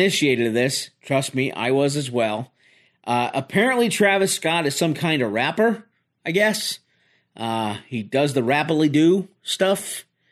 uninitiated to this, trust me, I was as well. Uh, apparently, Travis Scott is some kind of rapper, I guess. Uh, he does the rapidly do stuff.